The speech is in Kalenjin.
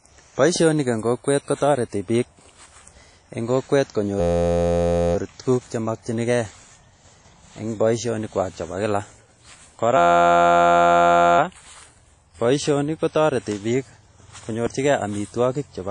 Boishonik en kokwet kotoreti bik en kokwet konyor tukuk chemokingee en boishonik kwa chebo Kila. Koraa boishonik kotoreti bik konyorchigee omitwokik chebo